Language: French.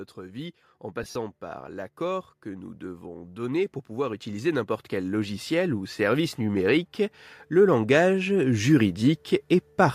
notre vie, en passant par l'accord que nous devons donner pour pouvoir utiliser n'importe quel logiciel ou service numérique, le langage juridique est